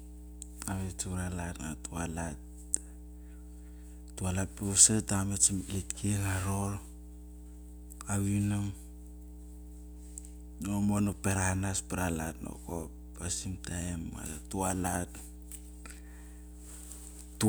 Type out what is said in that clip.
Ngu met sovar alat ngua tualat. Ngua tualat ba vasat, da ngua met samat lekti ngua ror, ngua vinam, da ngua monak berak anas par alat nokop, pasim taem, ngua tualat. Tuqud